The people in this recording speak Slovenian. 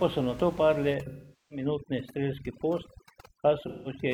pa so nato padli sedemminutni strelski post, kar gostje